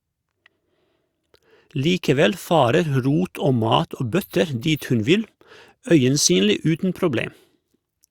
Likevel farer rot og mat og bøtter dit hun vil, øyensynlig uten problem.